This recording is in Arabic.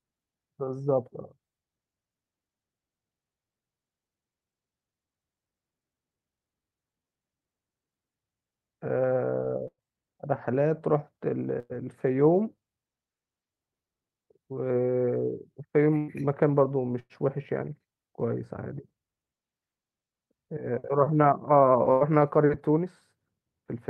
بالظبط اه آه، رحلات رحت ال- الفيوم والفيوم مكان برضو مش وحش يعني كويس عادي آه، رحنا اه رحنا قرية تونس في